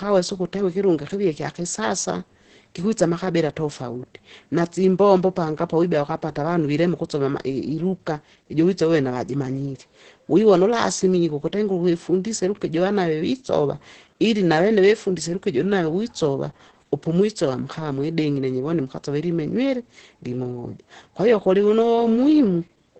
nukawesa ukutewa ikilunga kivie kyakisasa. m kikwisa amakabila tofauti. Nasimbombo pangapo wibea ukapata avanu vilema ukusova ama- e- iluga, ijuwise uwe navajimanyire. Wiwona ulasimi jikukutengu uwifundise iluga ijuanawe wisova, ili navene wefundise iliga ijunave wisova upumwisova mkamwidengine nyivone mkasovile imenyu ili! limoja. Kwahiyo kulinuwumuhimu